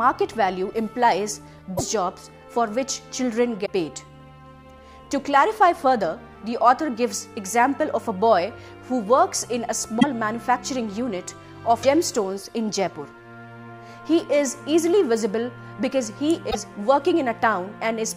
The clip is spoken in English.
market value implies those jobs for which children get paid. To clarify further, the author gives example of a boy who works in a small manufacturing unit of gemstones in Jaipur. He is easily visible because he is working in a town and is